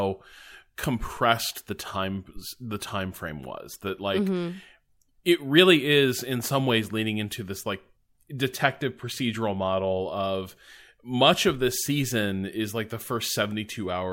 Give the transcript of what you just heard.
how compressed the time the time frame was that like mm-hmm. it really is in some ways leaning into this like detective procedural model of much of this season is like the first 72